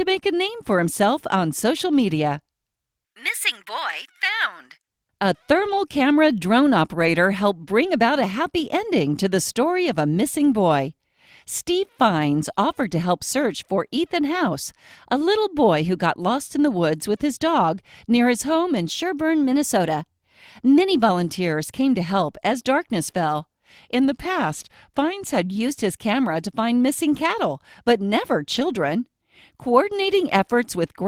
to make a name for himself on social media. Missing boy found. A thermal camera drone operator helped bring about a happy ending to the story of a missing boy. Steve Fines offered to help search for Ethan House, a little boy who got lost in the woods with his dog near his home in Sherburne, Minnesota. Many volunteers came to help as darkness fell. In the past, Fines had used his camera to find missing cattle, but never children. Coordinating efforts with